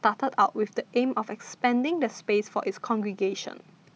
started out with the aim of expanding the space for its congregation